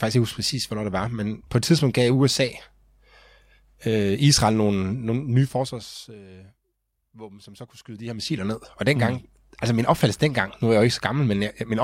faktisk ikke huske præcis, hvornår det var, men på et tidspunkt gav USA øh, Israel nogle, nogle nye forsvarsvåben, øh, som så kunne skyde de her missiler ned. Og dengang, mm. altså min opfattelse dengang, nu er jeg jo ikke så gammel, men jeg, min